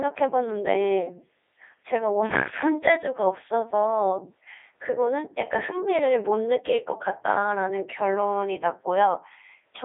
생각해봤는데, 제가 워낙 손재주가 없어서 그거는 약간 흥미를 못 느낄 것 같다라는 결론이 났고요.